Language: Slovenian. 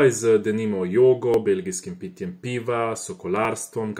z, denimo, jogo, belgijskim pitjem piva, sokolarstvom,